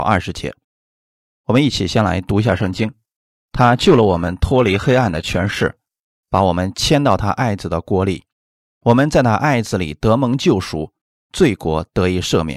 二十节。我们一起先来读一下圣经。他救了我们脱离黑暗的权势，把我们迁到他爱子的国里。我们在那爱子里得蒙救赎，罪国得以赦免。